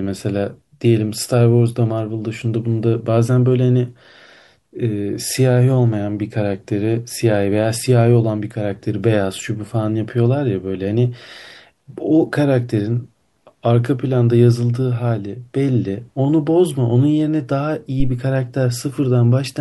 mesela diyelim Star Wars'da Marvel'da şunda bunda bazen böyle hani e, siyahi olmayan bir karakteri siyahi veya siyahi olan bir karakteri beyaz şu bu falan yapıyorlar ya böyle hani o karakterin arka planda yazıldığı hali belli. Onu bozma. Onun yerine daha iyi bir karakter sıfırdan baştan